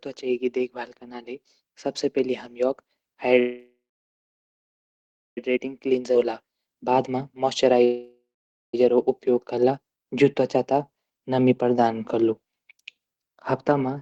त्वचा देखभाल कनाले सबसे पैली हम योक हाइड्रेड क्लीनर धोला। बाद मा मोचराइजर कू उपयोग कला जू हथो तै नमी प्रदान कलू। हप्ता मा